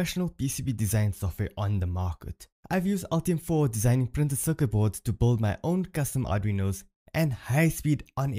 professional PCB design software on the market. I've used Altium for designing printed circuit boards to build my own custom Arduinos and high-speed on-edge